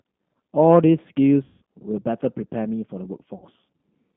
all these skills will better prepare me for the workforce